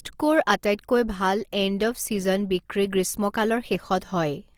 ক'ষ্টকোৰ আটাইতকৈ ভাল end of season বিক্ৰী গ্ৰীষ্মকালৰ শেষত হয়।